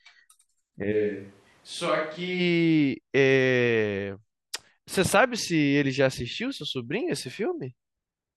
É, Só que é, você sabe se ele já assistiu, seu sobrinho, esse filme?